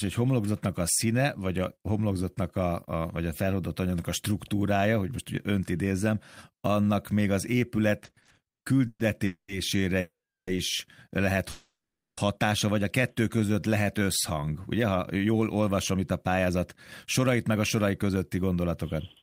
egy homlokzatnak a színe, vagy a homlokzatnak a, a vagy a felhordott anyagnak a struktúrája, hogy most ugye önt idézem, annak még az épület küldetésére is lehet hatása, vagy a kettő között lehet összhang, ugye, ha jól olvasom itt a pályázat sorait, meg a sorai közötti gondolatokat.